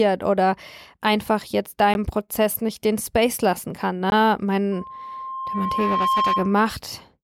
oder einfach jetzt deinem Prozess nicht den Space lassen kann, ne? Mein, der Mantega, was hat er gemacht?